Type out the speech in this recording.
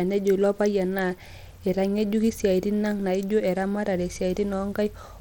nejoo ilo payian, naa aitangejuk siatin ang naaijo eramatare, siatin oonkaiki oo